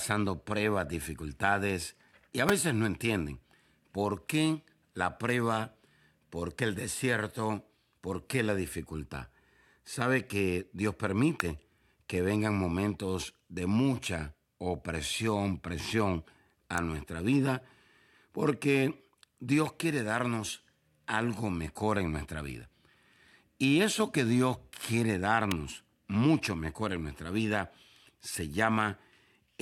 pasando pruebas, dificultades, y a veces no entienden por qué la prueba, por qué el desierto, por qué la dificultad. Sabe que Dios permite que vengan momentos de mucha opresión, presión a nuestra vida, porque Dios quiere darnos algo mejor en nuestra vida. Y eso que Dios quiere darnos mucho mejor en nuestra vida se llama